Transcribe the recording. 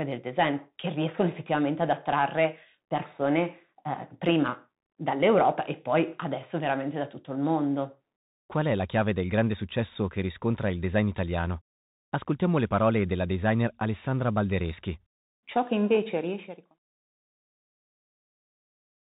del design, che riescono effettivamente ad attrarre persone eh, prima dall'Europa e poi adesso veramente da tutto il mondo. Qual è la chiave del grande successo che riscontra il design italiano? Ascoltiamo le parole della designer Alessandra Baldereschi. Ciò che invece riesce a riconoscere come italiano è la capacità artigianale